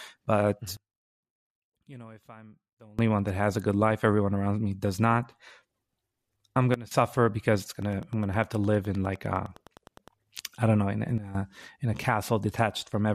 But mm-hmm. you know, if I'm the only one that has a good life. Everyone around me does not. I'm gonna suffer because it's gonna I'm gonna have to live in like a uh, I don't know in, in a in a castle detached from